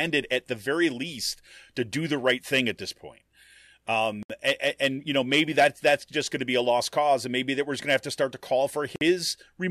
at the very least to do the right thing at this point. Um, and, and you know maybe that's that's just going to be a lost cause, and maybe that we're going to have to start to call for his